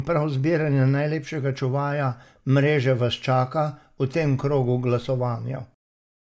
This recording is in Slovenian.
prav izbiranje najlepšega čuvaja mreže vas čaka v tem krogu glasovanja!